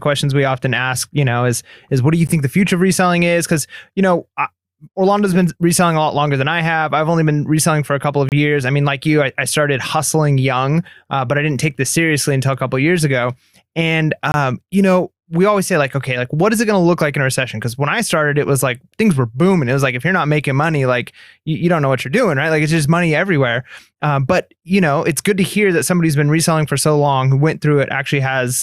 questions we often ask. You know, is is what do you think the future of reselling is? Because you know, Orlando's been reselling a lot longer than I have. I've only been reselling for a couple of years. I mean, like you, I, I started hustling young, uh, but I didn't take this seriously until a couple years ago. And um, you know, we always say like, okay, like what is it going to look like in a recession? Because when I started, it was like things were booming. It was like if you're not making money, like you, you don't know what you're doing, right? Like it's just money everywhere. Uh, but you know, it's good to hear that somebody's been reselling for so long who went through it actually has